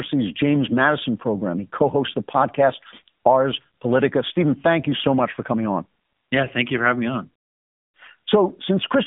University's James Madison program. He co hosts the podcast Ars Politica. Stephen, thank you so much for coming on. Yeah, thank you for having me on. So, since Christian